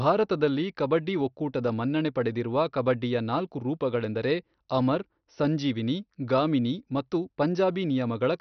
ಭಾರತದಲ್ಲಿ ಕಬಡ್ಡಿ ಒಕ್ಕೂಟದ ಮನ್ನಣೆ ಪಡೆದಿರುವ ಕಬಡ್ಡಿಯ ನಾಲ್ಕು ರೂಪಗಳೆಂದರೆ ಅಮರ್, ಸಂಜೀವಿನಿ, ಗಾಮಿನೀ ಮತ್ತು ಪಂಜಾಬಿ ನಿಯಮಗಳ